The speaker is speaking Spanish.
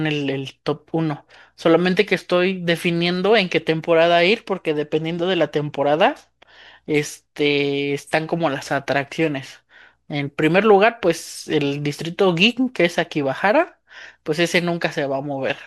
el, el top uno. Solamente que estoy definiendo en qué temporada ir porque dependiendo de la temporada, este, están como las atracciones. En primer lugar, pues el distrito geek que es Akibahara, pues ese nunca se va a mover.